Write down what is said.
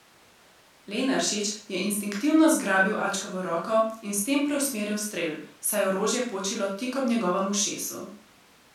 Lenaršič je instinktivno zgrabil Ačkovo roko in s tem preusmeril strel, saj je orožje počilo tik ob njegovem ušesu.